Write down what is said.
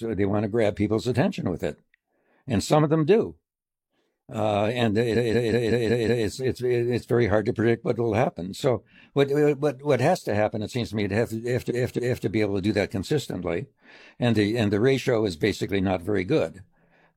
they want to grab people's attention with it, and some of them do uh, and it's it's it's very hard to predict what will happen. So what what what has to happen, it seems to me, to have, to have to be able to do that consistently, and the and the ratio is basically not very good.